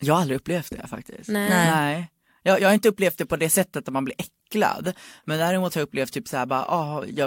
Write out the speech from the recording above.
Jag har aldrig upplevt det faktiskt. Nej. Nej. Jag, jag har inte upplevt det på det sättet att man blir äcklad. Men däremot har jag upplevt typ så här, bara, ah, jag